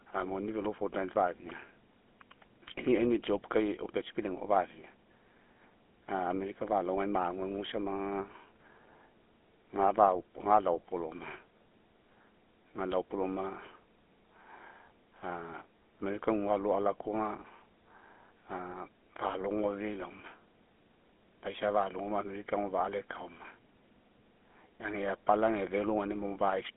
a moni velo fafi'a kai opetsi pinauga fafi'a america falao, gai maguagu ama ga faolopaga america gua alo alakoa falogo afeai laoma, faisa falogo america agofa'a alaekaoma age apala age felo fa